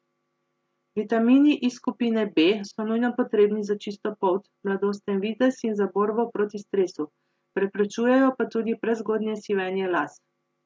Vitamini iz skupine B so nujno potrebni za čisto polt, mladosten videz in za borbo proti stresu, preprečujejo pa tudi prezgodnje sivenje las.